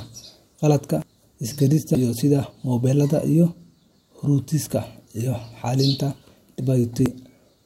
qalabka isgaarsiinta sida moobilada iyo routerska, iyo xalinta dhibaatooyinka